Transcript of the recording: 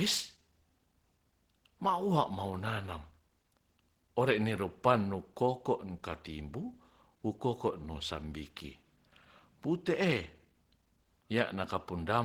wis mauho maunanam ore nirupan nu koko katimbu ukoko no sambiki pute e ya nakapundam